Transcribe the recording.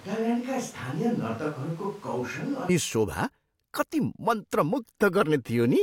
नागाल्यान्डका स्थानीय नर्तकहरूको कौशल अनि शोभा कति मन्त्रमुग्ध गर्ने थियो नि?